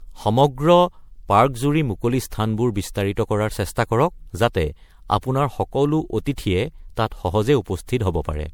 সমগ্ৰ পাৰ্কজুৰি মুকলি স্থানবোৰ বিস্তাৰিত কৰাৰ চেষ্টা কৰক, যাতে আপোনাৰ সকলো অতিথিয়ে তাত সহজে উপস্থিত হ’ব পাৰে।